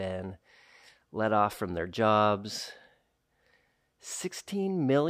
been let off from their jobs. 16